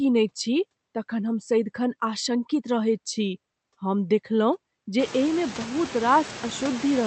कीनैत छी तखन हम सदिखन आशंकित रहैत छी। हम देखलहुँ जे एहिमे बहुत रास अशुद्धि